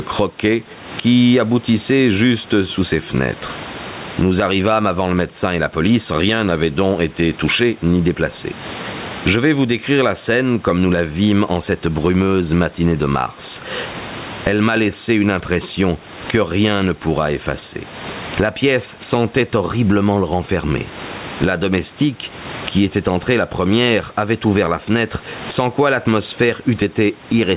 croquet qui aboutissait juste sous ses fenêtres. Nous arrivâmes avant le médecin et la police, rien n'avait donc été touché ni déplacé. Je vais vous décrire la scène comme nous la vîmes en cette brumeuse matinée de mars. Elle m'a laissé une impression que rien ne pourra effacer. La pièce sentait horriblement le renfermer. La domestique, qui était entrée la première, avait ouvert la fenêtre, sans quoi l'atmosphère eût été